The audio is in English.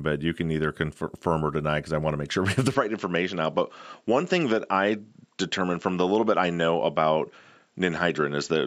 but you can either confirm or deny because I want to make sure we have the right information out. But one thing that I determined from the little bit I know about ninhydrin is that